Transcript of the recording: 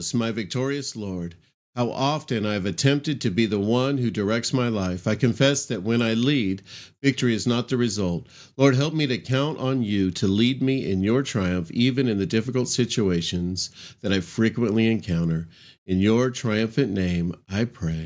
my victorious Lord, how often I have attempted to be the one who directs my life. I confess that when I lead, victory is not the result. Lord, help me to count on you to lead me in your triumph, even in the difficult situations that I frequently encounter. In your triumphant name, I pray.